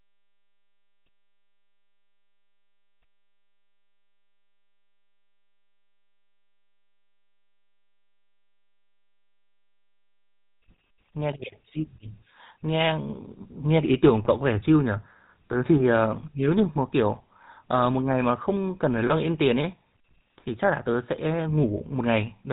nghe kìa, chill nhỉ. nghe nghe cái ý tưởng của cậu có vẻ chill nhỉ tớ thì ờ, nếu như một kiểu ờ, một ngày mà không cần phải lo nghĩ đến tiền ấy thì chắc là tớ sẽ ngủ một ngày đầu